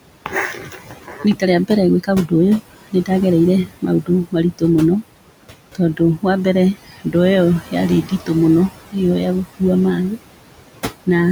Rita rĩa mbere gwĩka ũndũ ũyũ nĩndagereire maũndũ maritũ mũno tondũ wa mbere, ndoo ĩyo yarĩ nditũ mũno ĩyo ya gũkua maaĩ. Na